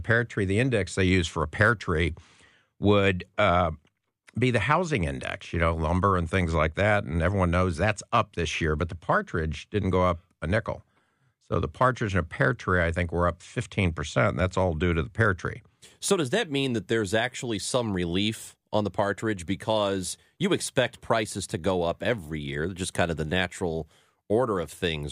pear tree, the index they use for a pear tree, would uh, be the housing index. You know, lumber and things like that, and everyone knows that's up this year. But the partridge didn't go up a nickel. So the partridge and a pear tree, I think, were up fifteen percent. and That's all due to the pear tree. So does that mean that there's actually some relief on the partridge because you expect prices to go up every year, just kind of the natural order of things,